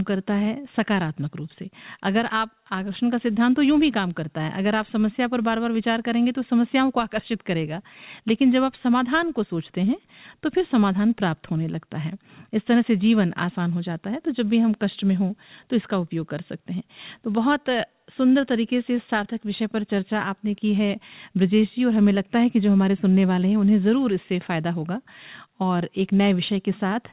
करता है सकारात्मक रूप से अगर आप आकर्षण का सिद्धांत तो यूं भी काम करता है अगर आप समस्या पर बार बार विचार करेंगे तो समस्याओं को आकर्षित करेगा लेकिन जब आप समाधान को सोचते हैं तो फिर समाधान प्राप्त होने लगता है इस तरह से जीवन आसान हो जाता है तो जब भी हम कष्ट में हों तो इसका उपयोग कर सकते हैं तो बहुत सुंदर तरीके से इस सार्थक विषय पर चर्चा आपने की है ब्रजेश जी और हमें लगता है कि जो हमारे सुनने वाले हैं उन्हें ज़रूर इससे फ़ायदा होगा और एक नए विषय के साथ